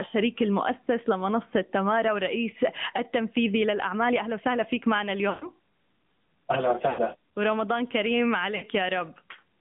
الشريك المؤسس لمنصة تمارا ورئيس التنفيذي للأعمال أهلا وسهلا فيك معنا اليوم أهلا وسهلا ورمضان كريم عليك يا رب